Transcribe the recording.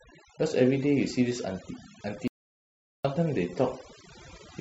because every day you see this auntie auntie sometime they talk you